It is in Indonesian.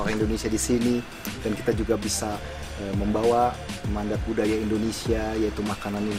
orang-orang Indonesia di sini dan kita juga bisa membawa mandat budaya Indonesia yaitu makanan